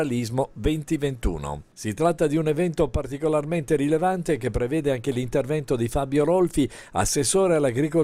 2021. Si tratta di un evento particolarmente rilevante che prevede anche l'intervento di Fabio Rolfi, assessore all'agricoltura